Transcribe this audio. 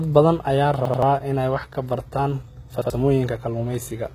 badan ayaa raba inay wax ka bartaan farsamooyinka kalluumeysiga.